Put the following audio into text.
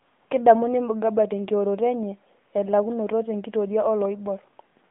Kedamuni Mugabe tenkioroto enye elakunoto tenkitoria oloibor